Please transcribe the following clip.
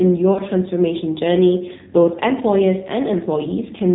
in your transformation journey both employers and employees can